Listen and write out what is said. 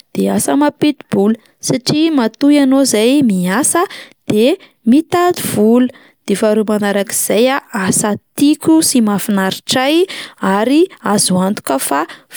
de asa mampidi-bola satria matoa ianao zay miasa de mitady vola, de faharoa manarak'izay a asa tiako sy mahafinaritra ahy ary azo antoka fa